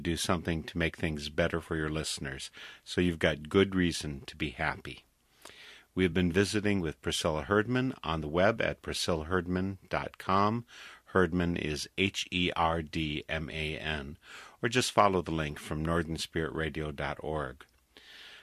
do something to make things better for your listeners, so you've got good reason to be happy. We have been visiting with Priscilla Herdman on the web at priscillaherdman.com. Herdman is H E R D M A N, or just follow the link from org.